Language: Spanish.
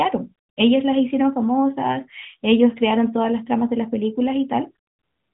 crearon, ellos las hicieron famosas, ellos crearon todas las tramas de las películas y tal.